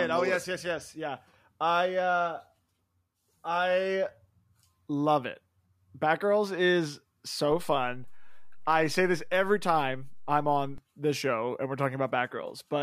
Oh yes, yes, yes. Yeah, I uh, I love it. Batgirls is so fun. I say this every time I'm on the show and we're talking about Batgirls, but